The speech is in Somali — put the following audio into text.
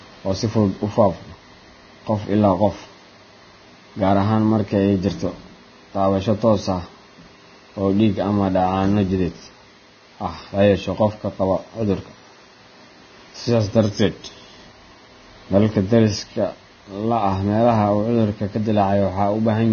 oo si fudud ugu faafo qof ilaa qof, gaar ahaan marka ay jirto taabasho toos ah oo dhiig ama dheecaanno jidheed ah la yeesho qof qaba cudurka. Sidaas darteed, dalalka deriska la ah meelaha uu cudurku ka dillaacay waxay u baahan